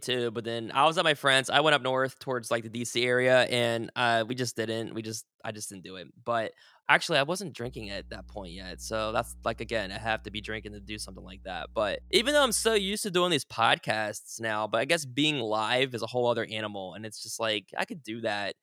too, but then I was at my friends. I went up north towards like the DC area, and uh, we just didn't. We just, I just didn't do it. But actually, I wasn't drinking at that point yet, so that's like again, I have to be drinking to do something like that. But even though I'm so used to doing these podcasts now, but I guess being live is a whole other animal, and it's just like I could do that